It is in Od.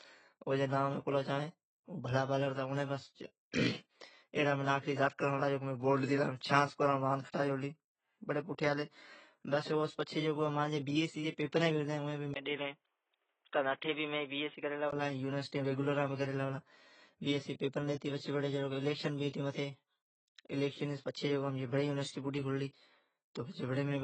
او جی مین ناء کویلا اچاوین بھلا بالر ھتا۔ اوڑین منین ھیک آخری یارکر ھڑلا جکو مین بولڈ ھتی گلا، چھیان اسکورام راند کھٹا چھوڑلی۔ بس او سون پچھی مانجی بی ای سی جین پیپرین آلین ائین یونیسٹیم مین ریگیولرام کری لا پلا۔ پیپرین ڈیتی الیکشنیس پچھی بڑی امچی یونیسٹی پوٹھی کھللی۔